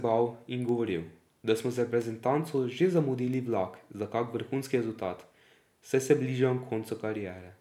bal in govoril, da smo z reprezentanco že zamudili vlak za kak vrhunski rezultat, saj se bližam koncu kariere.